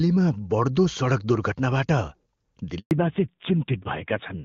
दिल्लीमा बढ्दो सडक दुर्घटनाबाट दिल्लीवासी चिन्तित भएका छन्।